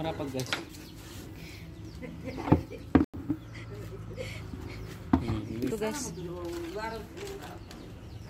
merapat guys hmm, itu guys